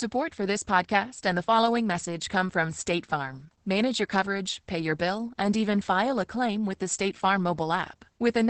Support for this podcast and the following message come from State Farm. Manage your coverage, pay your bill, and even file a claim with the State Farm mobile app. With a